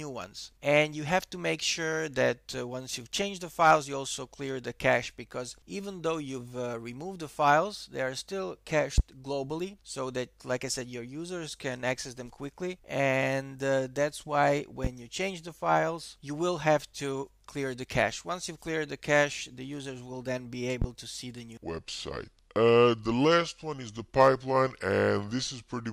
new ones. And you have to make sure that once once you've changed the files you also clear the cache because even though you've uh, removed the files they are still cached globally so that like I said your users can access them quickly and uh, that's why when you change the files you will have to clear the cache. Once you've cleared the cache, the users will then be able to see the new website. Uh, the last one is the pipeline, and this is pretty